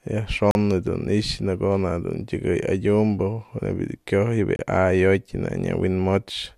yajxo'on jadun i'ix në ko'o na'ak adyu'umpë nebya du kyoj a'ay jo'oty na'ak dun nyawinmoch.